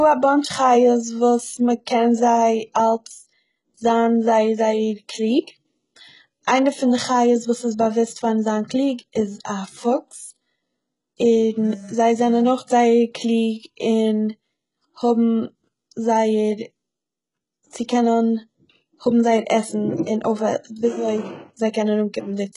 א באנטש חיות וואס מ'קען זיי אלץ זיין זייער זייער קליג, איינער פון די חיות וואס איז באוואוסט פאר'ן זיין קליג איז א פוקס, און זיי זענען אויך זייער קליג אין האבן זייער צו קענען האבן זייער עסן און ךךך וויזוי זיי קענען אנקומען